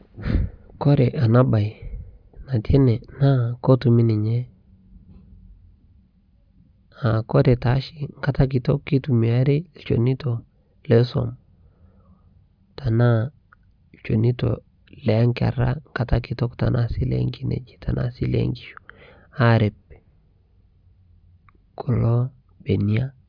Kore ana bai nati enee naa kotumii ninyee aa kore taashi nkata kitok keitumiari lchonitoo lesuom tanaa lchonito lenkera nkataa kitok tanaa sii lenkinejii tanaa sii lenkishu arip kuloo benia